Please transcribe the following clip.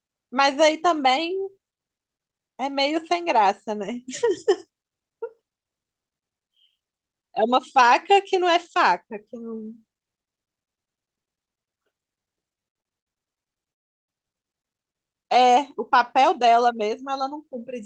Mas aí também é meio sem graça, né? É uma faca que não é faca, que não é o papel dela mesmo, ela não cumpre